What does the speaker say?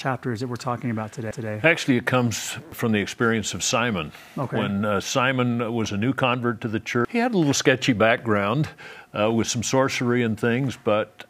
chapters that we're talking about today? Actually, it comes from the experience of Simon. Okay. When uh, Simon was a new convert to the church, he had a little sketchy background uh, with some sorcery and things, but